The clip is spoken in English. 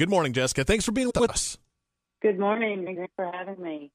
Good morning, Jessica. Thanks for being with us. Good morning. Thanks for having me.